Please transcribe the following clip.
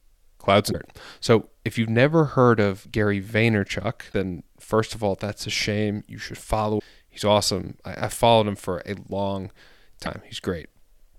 Clouds dirt. So if you've never heard of Gary Vaynerchuk, then first of all, that's a shame. You should follow He's awesome. I, I followed him for a long time. He's great.